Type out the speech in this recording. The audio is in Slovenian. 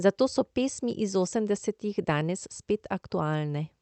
Zato so pesmi iz osemdesetih danes spet aktualne.